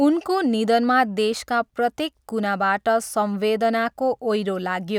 उनको निधनमा देशका प्रत्येक कुनाबाट संवेदनाको ओइरो लाग्यो।